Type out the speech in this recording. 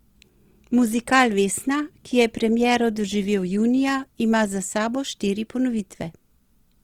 Muzikal Vesna, ki je premiero doživel junija, ima za sabo štiri ponovitve.